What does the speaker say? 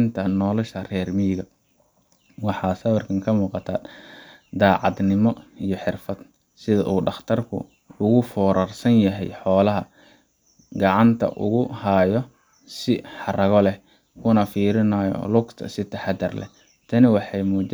nolosha reer meyka, waxaa siwirkan ka muqatah dacad nimo iyoh xirfad sida uu taqtarka ugu forarsayahay hoolaha, gacanta ogu hayoo sii xagraliah kuna firinayoh lugta sii taharar ah, tani waxay